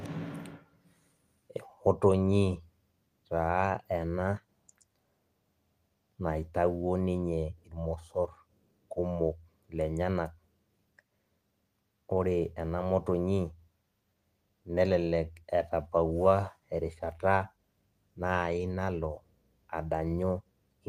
Emotonyi taa ena naitawuo ninye irmosor kumok lenyenak, ore enamotinyi nelelek etabawua erishata nai nalobadanyu